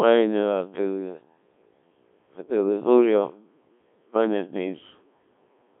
mayo láhå tùhå láhå tùhå zøhå julio jmaønâ nenã jninås